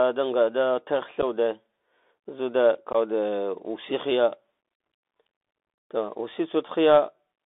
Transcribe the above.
ɗa ɗa ɗe palagh thigh wade kuwute wuse hiya to wuse tsa wude hiya